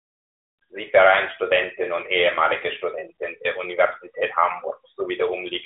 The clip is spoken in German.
Sie vereint Studenten und ehemalige Studenten der Universität Hamburg sowie der umliegenden